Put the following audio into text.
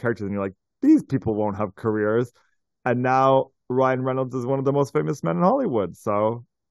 characters, and you're like, these people won't have careers. And now Ryan Reynolds is one of the most famous men in Hollywood. So,